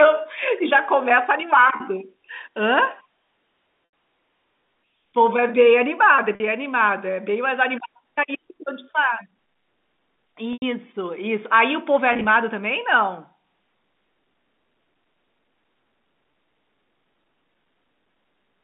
tão- e já começa animado. Hã? O povo é bem animado, é bem animado, é bem mais animado que onde tu tá. Isso, isso. Aí o povo é animado também? Não.